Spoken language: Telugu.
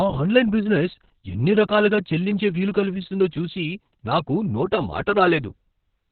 ఆ ఆన్లైన్ బిజినెస్ ఎన్ని రకాలుగా చెల్లించే వీలు కల్పిస్తోందో చూసి నాకు నోట మాట రాలేదు.